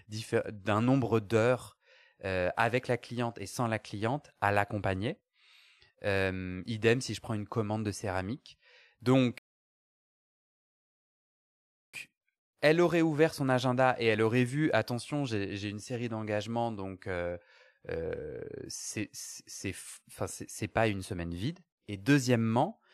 d'un nombre d'heures euh, avec la cliente et sans la cliente à l'accompagner. Euh, idem si je prends une commande de céramique. Donc, elle aurait ouvert son agenda et elle aurait vu, attention, j'ai une série d'engagements, donc euh, euh, c'est pas une semaine vide. Et deuxièmement,